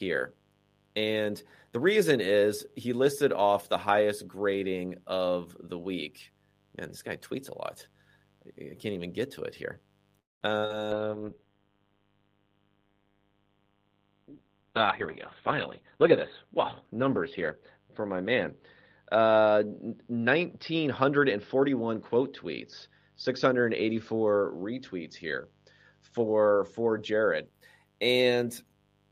here. And the reason is he listed off the highest grading of the week. Man, this guy tweets a lot. I can't even get to it here. Um, ah, here we go. Finally, look at this. Wow, numbers here for my man. Uh, 1941 quote tweets, 684 retweets here for for Jared. And